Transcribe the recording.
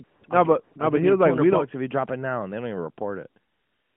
No, I'll but no, but he was like, we don't- if you drop it now, and they don't even report it.